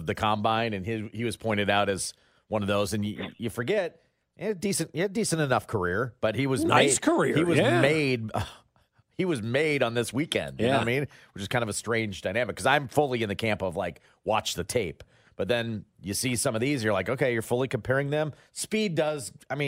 the combine, and he, he was pointed out as one of those. And you, you forget, he had decent, he had decent enough career, but he was nice made, career. He was yeah. made. he was made on this weekend. You yeah. know what I mean? Which is kind of a strange dynamic because I'm fully in the camp of like watch the tape, but then you see some of these, you're like, okay, you're fully comparing them. Speed does. I